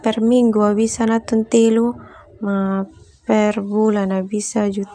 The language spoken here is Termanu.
Perminggu bisa natun telu perbulan bisa juta